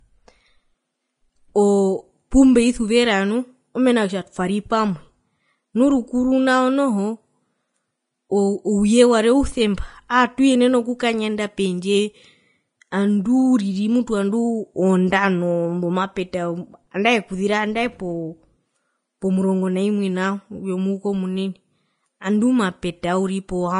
oo pumbeisuvera nu handje turi pamwe nu rukuru nao noho o ouye wari ousemba aatuyenene okukanyanda pendje anduu uriri mutu anduu oo ndano yomapeta andae okuzira andae poo pomurongo na imwe nao yomuhukomunene ngandu mapeta uriri